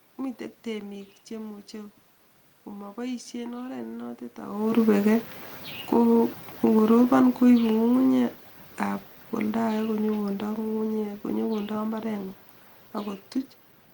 komitei temiik che imuchei komapoishen oret nenotet ako korupekei ako ngoroprn koibu ngungunyekab oldakee kobwa mbarengung ako tuch